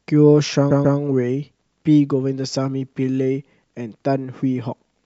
Kouo Shang Wei P Govindasamy Pillai and Tan Hwee Hock